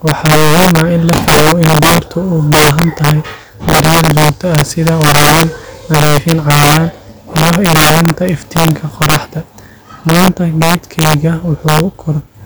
Waxaa muhiim ah in la fahmo in beertu u baahan tahay daryeel joogto ah, sida waraabin, nadiifin cayayaan, iyo ilaalinta iftiinka qorraxda. Maanta, geedkaygii wuu